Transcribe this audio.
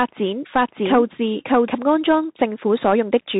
發展、購置及安裝政府所用的主